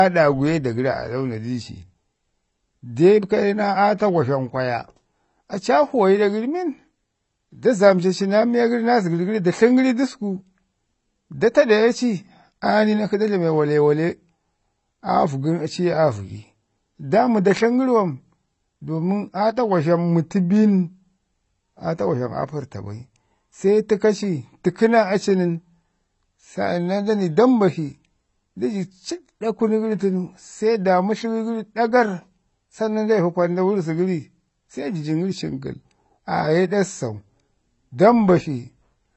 ɗa gu ye da gəri aa launa duci na atagurazham kwaya, aci sa fuwayi i ɗa gəri man, da zamcaci naa miya gəri naa zərər gəri, da tlən gəri ii dəsku, da taɗe aci, aani nən akshi da dlame walewale ga vəgi da mi da tlən gəri wan. Domin aatagwazham mətu ɓin, aatagwazham aa pərrta bai se təka ci, təkə naa aci mən sa'annam dai ni d mbashi da jib cikɗa kunu gəri tənu se daamu tləwi gəri ɗagarr sannan de ivu kwanda wurizi gəri se jijim gəri cinkəl. Aye ɗak sau da mbashi